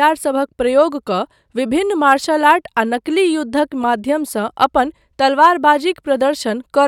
हथियारसभक प्रयोग कऽ विभिन्न मार्शल आर्ट आ नकली युद्धक माध्यमसँ अपन तलवारबाजीक प्रदर्शन